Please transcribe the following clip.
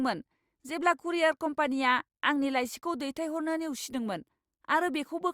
जेब्ला कुरियार कम्पानिया आंनि लाइसिखौ दैथायहरनो नेवसिदोंमोन आरो बेखौ